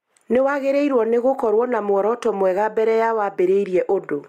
Nĩwagĩrĩirwo nĩ gũkorwo na muoroto mwega mbere ya wambĩrĩirie ũndũ